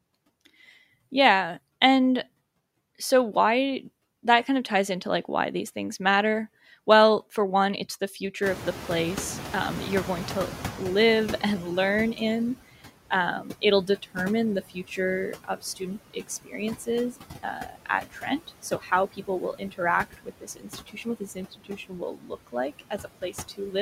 Yeah. And so why that kind of ties into like why these things matter. Well, for one, it's the future of the place um, you're going to live and learn in. Um, it'll determine the future of student experiences uh, at Trent. So, how people will interact with this institution, what this institution will look like as a place to live